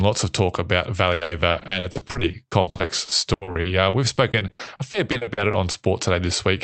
lots of talk about Valieva, and it's a pretty complex story. Uh, we've spoken a fair bit about it on Sport Today this week.